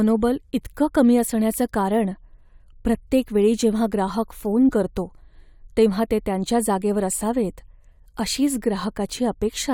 मनोबल इतकं कमी असण्याचं कारण प्रत्येक वेळी जेव्हा ग्राहक फोन करतो तेव्हा ते त्यांच्या जागेवर असावेत अशीच ग्राहकाची अपेक्षा